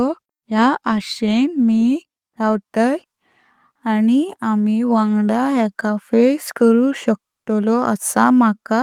ह्या आषणें मि रावतां आनी आमी वांगडा ह्येका फेस करू शकतलो असा मका